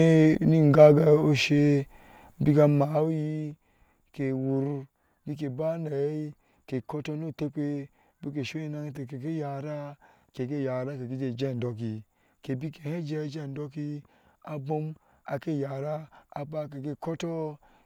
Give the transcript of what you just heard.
kejaye niga gah beka amaa weyer beke ba na aei ke koto nute kpe beke sone ananyin te she yara jah jeŋ adɔɔkir ke beke han jeŋ adɔɔkir ke beke han jeŋ jah adɔɔkir abom ke zara aba ke gai kitɔɔ